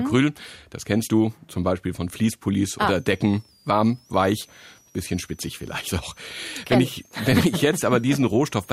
mhm. das kennst du zum Beispiel von Fließpullis ah. oder Decken. Warm, weich, bisschen spitzig vielleicht auch. Wenn ich, wenn ich jetzt aber diesen Rohstoff bei